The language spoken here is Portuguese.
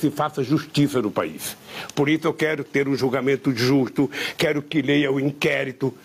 se faça justiça no país. Por isso eu quero ter um julgamento justo, quero que leia o inquérito,